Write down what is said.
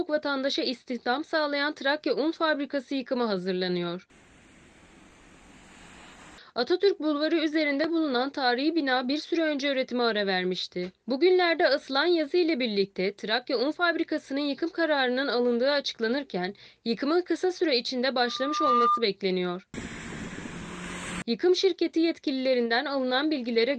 vatandaşa istihdam sağlayan Trakya un fabrikası yıkıma hazırlanıyor. Atatürk Bulvarı üzerinde bulunan tarihi bina bir süre önce üretime ara vermişti. Bugünlerde asılan yazı ile birlikte Trakya Un Fabrikası'nın yıkım kararının alındığı açıklanırken yıkımın kısa süre içinde başlamış olması bekleniyor. Yıkım şirketi yetkililerinden alınan bilgilere